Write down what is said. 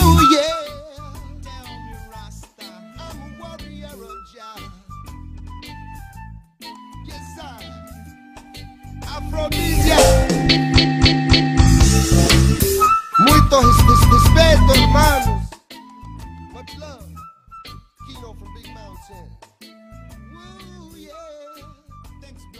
woo, yeah. Tell me, Rasta, I'm a warrior of Jah. Yes, sir. Afrodisia. Muito respeito, irmãos. Much love. Kino from Big Mountain.